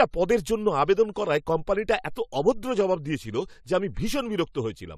পদের জন্য আবেদন করায় কোম্পানিটা এত অভদ্র জবাব দিয়েছিল যে আমি ভীষণ বিরক্ত হয়েছিলাম।